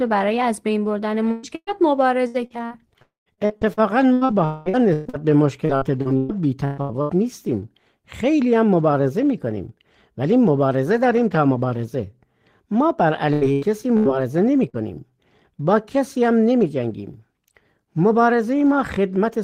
و برای از بین بردن مشکلات مبارزه کرد اتفاقا ما بهایا نسبت به مشکلات دنیا بی تفاوت نیستیم خیلی هم مبارزه میکنیم ولی مبارزه داریم تا مبارزه ما بر علیه کسی مبارزه نمی کنیم با کسی هم نمی جنگیم مبارزه ما خدمت